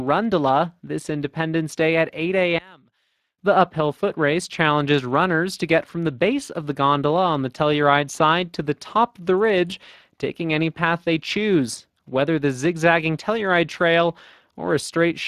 Rundola this Independence Day at 8 a.m. The uphill foot race challenges runners to get from the base of the gondola on the Telluride side to the top of the ridge, taking any path they choose, whether the zigzagging Telluride Trail or a straight